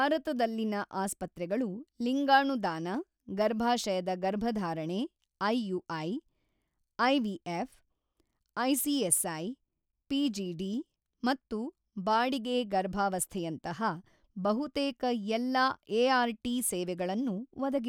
ಭಾರತದಲ್ಲಿನ ಆಸ್ಪತ್ರೆಗಳು ಲಿಂಗಾಣು ದಾನ, ಗರ್ಭಾಶಯದ ಗರ್ಭಧಾರಣೆ ಐಯುಐ, ಐವಿಎಫ್, ಐಸಿಎಸ್ಐ, ಪಿಜಿಡಿ ಮತ್ತು ಬಾಡಿಗೆ ಗರ್ಭಾವಸ್ಥೆಯಂತಹ ಬಹುತೇಕ ಎಲ್ಲಾ ಎ.ಆರ್.ಟಿ ಸೇವೆಗಳನ್ನು